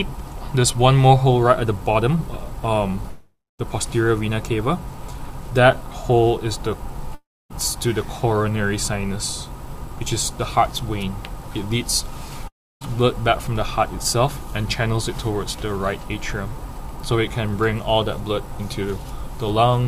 there's one more hole right at the bottom, um, the posterior vena cava. That hole is the leads to the coronary sinus, which is the heart's vein. It leads used blood back from the heart itself and channels it towards the right atrium. So it can bring all that blood into the lungs